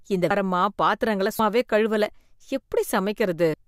இந்த வேலக்காரம்மா பாத்திரங்கள சுத்தமாவே கழுவல, எப்படி சமைக்கறது?